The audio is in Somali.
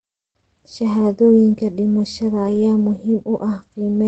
Shahaadooyinka dhimashada ayaa muhiim u ah qiimeynta